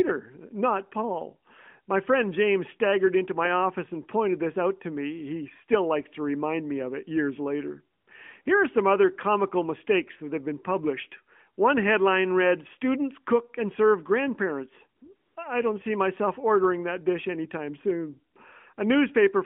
Peter, not Paul. My friend James staggered into my office and pointed this out to me. He still likes to remind me of it years later. Here are some other comical mistakes that have been published. One headline read Students cook and serve grandparents. I don't see myself ordering that dish anytime soon. A newspaper